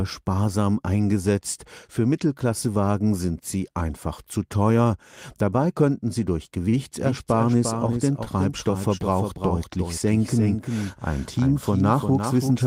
sparsam eingesetzt. Für Mittelklassewagen sind sie einfach zu teuer. Dabei könnten sie durch Gewichtsersparnis auch den Treibstoffverbrauch deutlich senken. Ein Team von Nachwuchswissenschaftlern